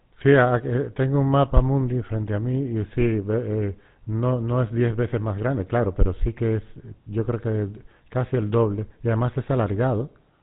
Sí, a- eh, tengo un mapa mundi frente a mí y sí, ve- eh, no, no es 10 veces más grande, claro, pero sí que es, eh, yo creo que es casi el doble y además es alargado,